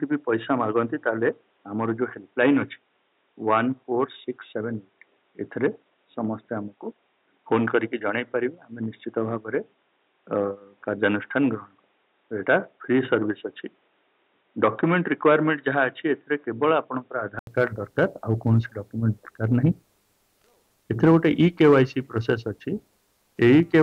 भी पैसा मागती तेल आमर जो हेल्पलैन अच्छे one four six seven eight ए समस्ते आमको फोन करके जन पारे आम निश्चित भाव कार्यानुष्ठान ग्रहण यहाँ तो फ्री सर्विस अच्छी डॉक्यूमेंट रिक्वायरमेंट जहाँ अच्छे केवल आप आधार कार्ड दरकार आउ कौन डॉक्यूमेंट दरकार नहीं गोटे इ के वाई सी प्रोसेस अच्छी इ के